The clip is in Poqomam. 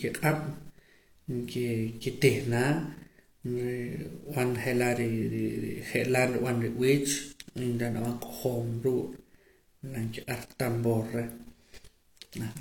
kiq'ab' nkii nkitihnaa nriib'an je' laa' rii ri rije'laa' nrib'an rib'iich renab'an q'ojoom ruu' na nkiq'ar tambor reh nah